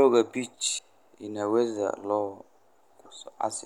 peach inaweza loo ku casi.